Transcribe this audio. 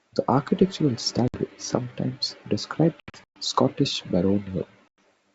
The architectural style is sometimes described as Scottish baronial.